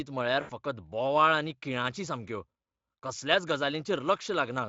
म्हळ्यार फकत बोवाळ आनी किळांची सामक्यो. कसल्याच गजालींचेर लक्ष लागना